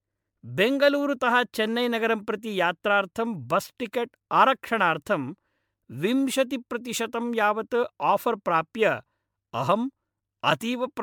बेङ्गलूरुतः चेन्नैनगरं प्रति यात्रार्थं बस्टिकेट् आरक्षणार्थं विंशतिप्रतिशतं यावत् आफ़र् प्राप्य अहं अतीव